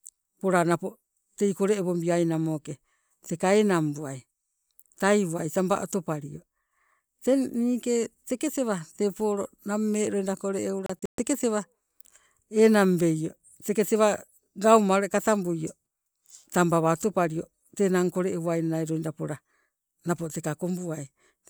pola napo tei kole ewobiai namoke enang buai tai uwai tamba otopalio. Teng niike teke tewa tee polo nammee loida kole eula tee teke tewa, enangbeio teke tewa gauma ule katambuio tambawa otopalio tei nang kole euwainnai loida pola napo teka kombuai.